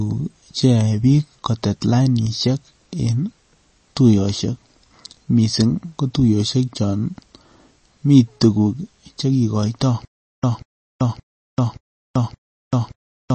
tuguk che yoe biik kotet lainisiek en tuiyosiek, mising ko tuiyosiek chon mi tuguk che kigoito